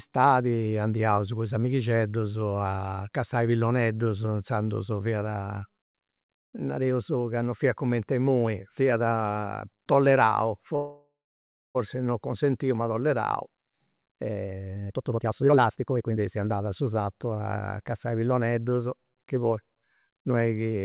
s'istadi andiaus cun is amighixeddus a cassai pilloneddus, inzandus fiat, nareus chi non fiat cumenti a imui, fiat tollerau forzis non cunsentiu ma tollerau e totus portiaus su tir'elasticu e quindi si andat a su sartu, a cassai pilloneddus, chi poi non est chi